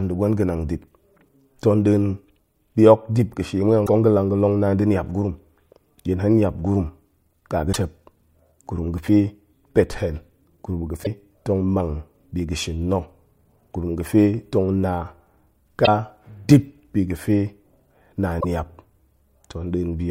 nda̱ gwen ga̱nang dip, toh nɗin bi hok dip ga̱ shie men hok, nkong ga̱ lang ga̱long naan da̱ niap gurum, yin hen niap gurum ƙaa ga̱ tep, gurum ga̱pe pet hen, gurum ga̱fe tong mang bi ga̱shin na̱, gurum ga̱fe tong na dip biga̱fe naan niap, toh nɗin bi